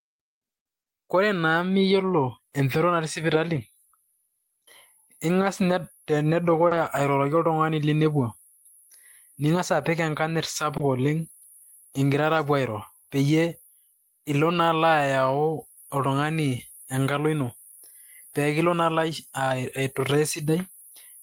Koree naa miyiolo enchoto naati sipitali, ing'as ene dukaya airoroki oltung'ani linepua. Ning'as apik enkanyet sapuk oleng' igirara apuo airo peyie ilo naa alo ayau oltung'ani enkalo ino pekilo naa auta esidai